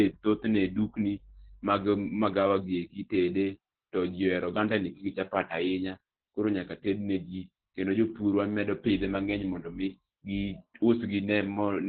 thoth ne e dukni mag magawa gi eki itede to ji ohero oganda ni gi chapat ahinya koro nyaka tedne ji kendo jopurwa medo pidhe mang'eny mondo mi gi usne